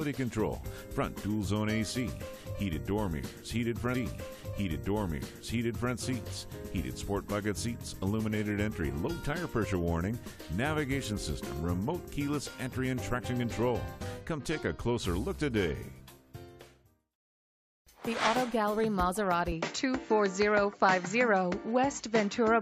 control, front dual zone AC, heated door mirrors, heated front seats, heated sport bucket seats, illuminated entry, low tire pressure warning, navigation system, remote keyless entry and traction control. Come take a closer look today. The Auto Gallery Maserati, 24050 West Ventura